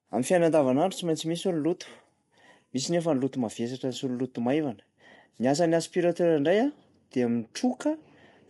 Amin'ny fiainana andavanandro tsy maintsy misy ny loto. Misy nefa ny loto mavesatra sy ny loto maivana. Ny asan'ny aspiratera ndray a dia mitroka